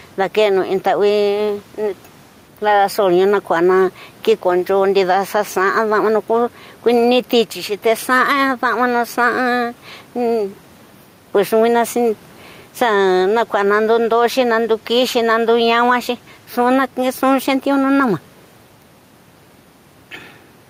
dakenu ñitawi. Ñaresoñu ñu kua kikona, ndida xa xana dangwani to ñitiyi, te xaxa dangwani, xana. pues ñuina xana ndodxi, ñandu kixi, na ndu nangaxi nxu xentiunu